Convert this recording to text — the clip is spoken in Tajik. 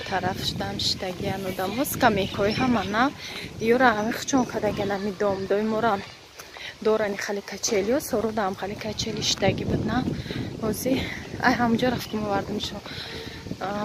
тараф шудам шитагиан удамоска мекои ҳамана юрам ихчон кадагенами дом дой мурам дорани хали качели ё сорудам хали качели шитаги буд на ози ай ҳамуҷо рафтум овардам шо